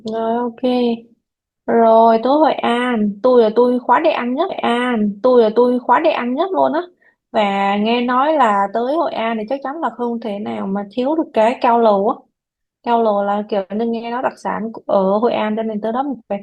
rồi ok. Rồi tới Hội An, tôi là tôi khóa đi ăn nhất luôn á. Và nghe nói là tới Hội An thì chắc chắn là không thể nào mà thiếu được cái cao lầu á. Cao lầu là kiểu như nghe nói đặc sản của- ở Hội An cho nên tới đó mình phải